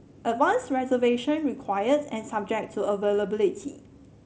advanced reservation required and subject to availability